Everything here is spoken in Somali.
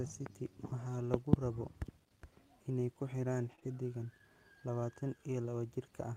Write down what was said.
City waxaa lagu rabo inay kuxiraan xiddigan lawatan iyo lawa jirka ah.